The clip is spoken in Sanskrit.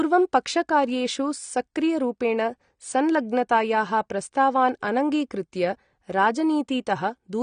पूर्वं पक्षकार्येषु सक्रियरूपेण संलग्नतायाः प्रस्तावान् अनङ्गीकृत्य राजनीतितः